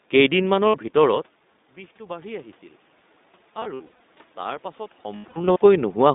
কেইদিনমানৰ ভিতৰত বিষটো বাঢ়ি আহিছিল আৰু তাৰপাছত সম্পূৰ্ণকৈ নোহোৱা